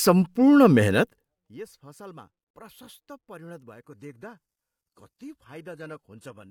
सम्पूर्ण मेहनत यस फसलमा प्रशस्त परिणत भएको देख्दा कति फाइदाजनक हुन्छ भन्ने